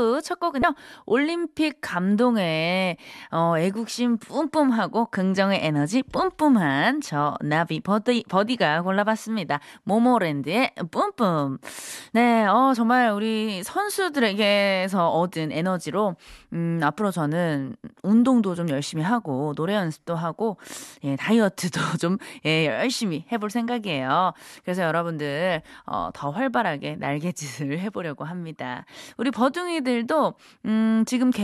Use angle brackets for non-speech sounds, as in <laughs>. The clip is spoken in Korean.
첫 곡은요. 올림픽 감동에 어, 애국심 뿜뿜하고 긍정의 에너지 뿜뿜한 저 나비 버디, 버디가 골라봤습니다. 모모랜드의 뿜뿜. 네, 어, 정말 우리 선수들에게서 얻은 에너지로 음, 앞으로 저는 운동도 좀 열심히 하고 노래 연습도 하고 예, 다이어트도 <laughs> 좀 예, 열심히 해볼 생각이에요. 그래서 여러분들 어, 더 활발하게 날개짓 것을 해보려고 합니다. 우리 버둥이들도, 음, 지금